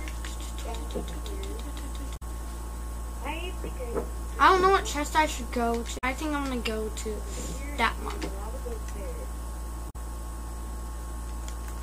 down to here. I don't know what chest I should go to. I think I'm going to go to that one.